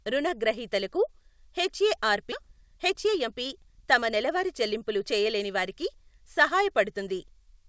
రుణగ్రహీతలకు HARP HAMP తమ నెలవారీ చెల్లింపులు చేయలేని వారికి సహాయపడుతుంది.